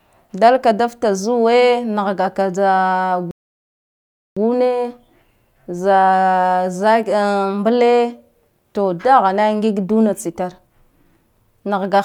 dalaka dafta zuwe nah gaka da gune za mble to dahane ngina duna tsitare nahgaha